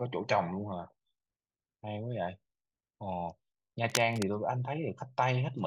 có chỗ trồng luôn hả hay quá vậy ờ Nha Trang thì tôi anh thấy là khách Tây khách